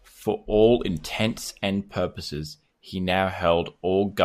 For all intents and purposes, he now held all